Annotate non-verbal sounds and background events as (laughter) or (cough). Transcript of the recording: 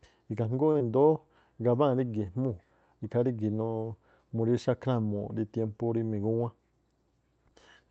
ikhaa jngóó indóó gabáa̱n rígi̱ ejmúu̱, ikhaa rígi̱. (hesitation) murí xákhrámuu̱ꞌ rí tiémpú rí migúwán,